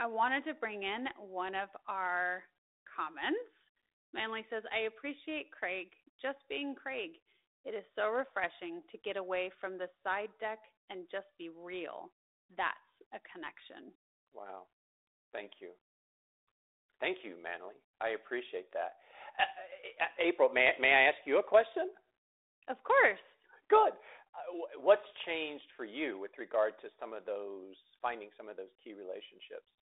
i wanted to bring in one of our comments Manly says i appreciate craig just being craig it is so refreshing to get away from the side deck and just be real that's a connection wow thank you Thank you, Manly. I appreciate that. Uh, April, may, may I ask you a question? Of course. Good. Uh, what's changed for you with regard to some of those, finding some of those key relationships?